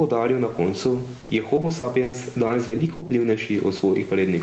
poudaril na koncu, je homo sapiens danes veliko vplivnejši od svojih prednikov.